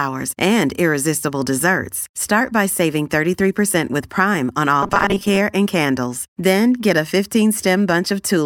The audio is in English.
flowers and irresistible desserts, start by saving 33% with Prime on all body care and candles. Then get a 15-stem bunch of